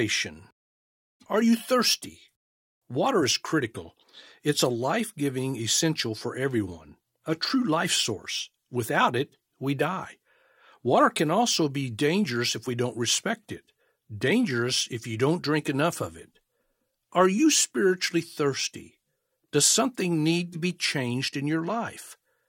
Invitation. Are you thirsty? Water is critical. It's a life giving essential for everyone, a true life source. Without it, we die. Water can also be dangerous if we don't respect it, dangerous if you don't drink enough of it. Are you spiritually thirsty? Does something need to be changed in your life?